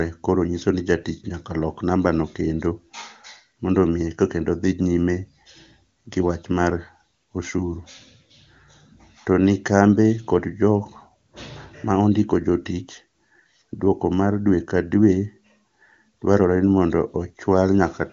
koro nyiso ni jatich nyaka lok namba no kendo mondo mi to kendo odhi nyime gi wach mar osuru. To ni kambe kod joma ondiko jotich duok mar dwe ka dwe dwarore ni mondo ochwal nyaka